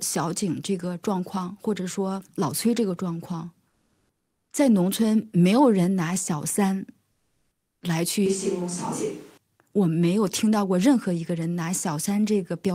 小景这个状况，或者说老崔这个状况，在农村没有人拿小三来去形容小景，我没有听到过任何一个人拿小三这个标